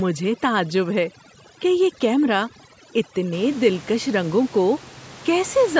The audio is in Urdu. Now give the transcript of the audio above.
مجھے تعجب ہے کہ یہ کیمرا اتنے دلکش رنگوں کو کیسے